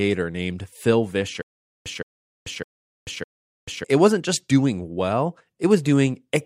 named Phil Vischer. it wasn't just doing well, it was doing